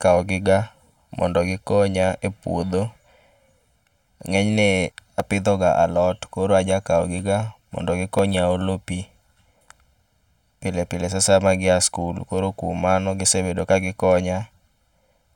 kawgi ga mondo gikonya e puodho, ngenyne apidho ga alot koro aja kawgi ga mondo gikonya olo pii pile pile saa asaya ma gia e skul, koro kuom mano gisebedo ka gikonya